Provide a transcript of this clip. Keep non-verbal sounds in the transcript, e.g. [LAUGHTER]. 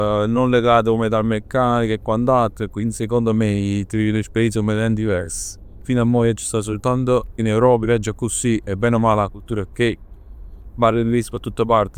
[HESITATION] non legate 'o metalmeccanico e quant'altro e quindi secondo me truov n'esperienza completamente divers. Fino a mo ij aggia stat sultant in Europa cu viagg acussì e bene o male 'a cultura è chell. Parl ingles p' tutt parte